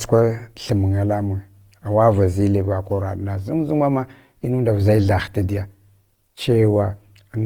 awatsukwa thumyi, alamun awa vazille va koraɗ na zung zunga ma inunda vuzai thah tadiya, chewa an